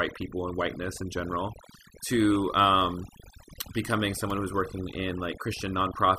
white people and whiteness in general to um, becoming someone who's working in like Christian nonprofit